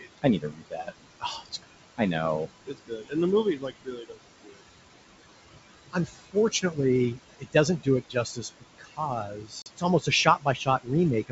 I need to read that. Oh, it's good. I know. It's good. And the movie, like, really doesn't do it. Unfortunately, it doesn't do it justice because it's almost a shot by shot remake